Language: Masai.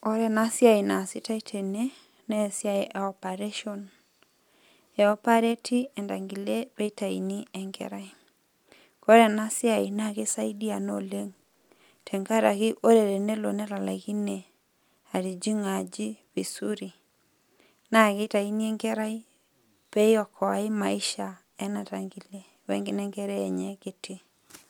Ore enasiai naasitai tene, nesiai e operation. Eopareti entankile peitaini enkerai. Ore enasiai na kisaidia ena oleng' tenkaraki ore tenelo netalaikine atijing'a aji vizuri, nakitaini enkerai, peiokoai maisha ena tankile, wenenkerai enye kiti.